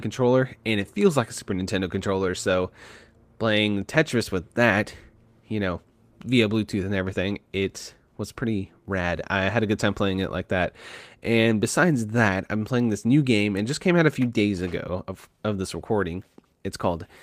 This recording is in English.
controller, and it feels like a Super Nintendo controller. So playing Tetris with that, you know, via Bluetooth and everything, it was pretty rad. I had a good time playing it like that. And besides that, I'm playing this new game and just came out a few days ago of, of this recording. It's called